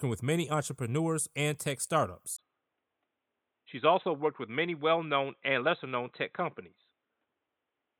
with many entrepreneurs and tech startups. She's also worked with many well known and lesser known tech companies.